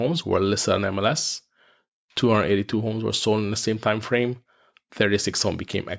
homes were listed on MLS. 282 homes were sold in the same time frame. 36 homes became